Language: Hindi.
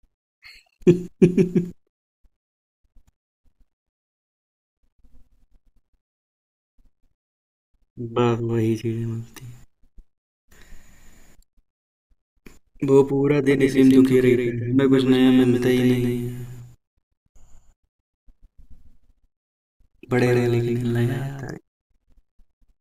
बस वही चीजें मिलती हैं। वो पूरा दिन इसी में दुखी रहता है हमें कुछ नया मिलता ही नहीं है बड़े वाले के लिए नया आता है